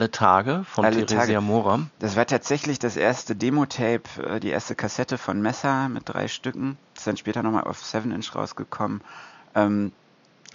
Tage von Alle Theresia Mora. Das war tatsächlich das erste Demo-Tape, äh, die erste Kassette von Messer mit drei Stücken. Das ist dann später nochmal auf Seven inch rausgekommen. Ähm,